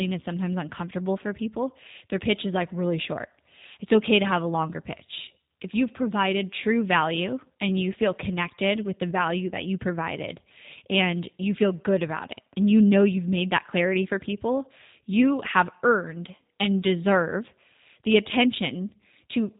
is sometimes uncomfortable for people, their pitch is like really short. It's okay to have a longer pitch if you've provided true value and you feel connected with the value that you provided and you feel good about it and you know you've made that clarity for people, you have earned and deserve the attention to